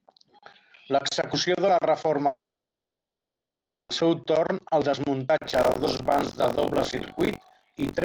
L'execució de la reforma seu torn el desmuntatge de dos vans de doble circuit i